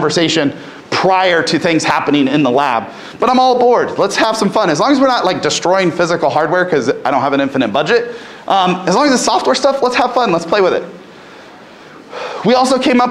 conversation prior to things happening in the lab. But I'm all bored. Let's have some fun. As long as we're not like destroying physical hardware because I don't have an infinite budget, um, as long as it's software stuff, let's have fun. Let's play with it. We also came up